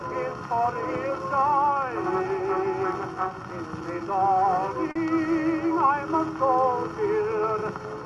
kiss for he dying. In the darling, I must go, dear.